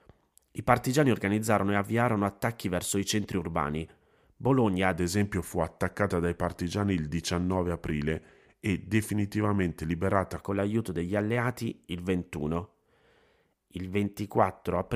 I partigiani organizzarono e avviarono attacchi verso i centri urbani. Bologna, ad esempio, fu attaccata dai partigiani il 19 aprile e definitivamente liberata con l'aiuto degli alleati il 21 il 24